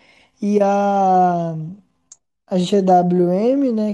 e a a GWM, né,